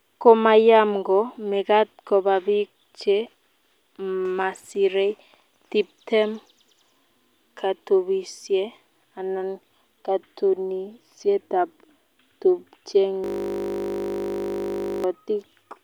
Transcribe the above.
komayam ko mekat koba biik che masirei tiptem katubisie anan katunisietab tupcheng'wang' korotik.